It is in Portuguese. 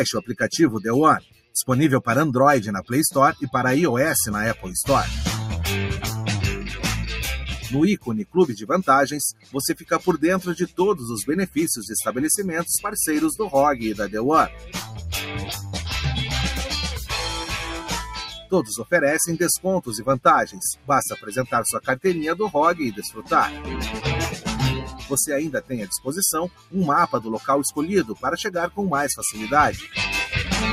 Baixe o aplicativo The One, disponível para Android na Play Store e para iOS na Apple Store. No ícone Clube de Vantagens, você fica por dentro de todos os benefícios de estabelecimentos parceiros do ROG e da The One. Todos oferecem descontos e vantagens. Basta apresentar sua carteirinha do ROG e desfrutar você ainda tem à disposição um mapa do local escolhido para chegar com mais facilidade.